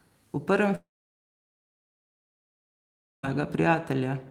V prvem mojega prijatelja?